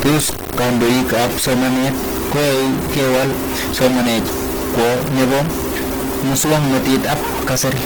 Tos kandoik ab somanet koyani kewal somanet kwo nepo muswog'natet ab kasari